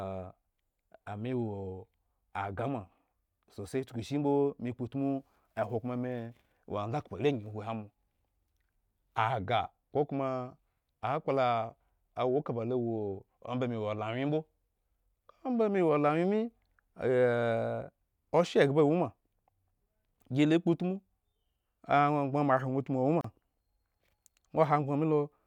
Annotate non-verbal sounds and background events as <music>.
<hesitation> ame wo agah ma sose chukushinembo me kpoutmu ehwo koma me wo andaskhpo are angyi uhuli amo agah kokoma akpla awo kaba lo awoomba me wo ola wyen mbo omba me wo ola wyen me <hesitation> oshe eghba woma. gila kpotmu, amgban mo ahre ŋwo kpo ŋwo. utmu